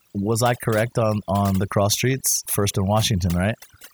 Was I correct on on the cross streets, First in Washington, right?